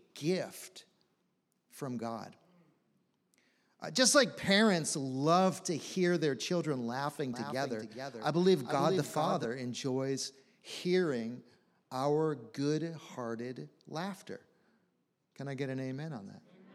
gift from God. Uh, just like parents love to hear their children laughing together, I believe God the Father enjoys hearing our good hearted laughter. Can I get an amen on that?